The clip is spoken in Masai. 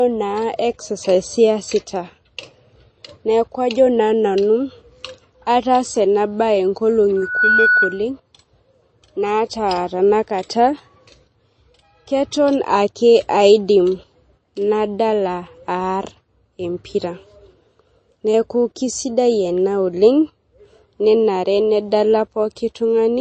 neaku ajo nanu ataasa enabae nkolongi kumok oleng naata tanakata ketok ake aidim nadala empira neaku kesidai ena oleng